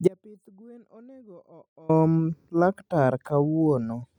oom laktar kawuono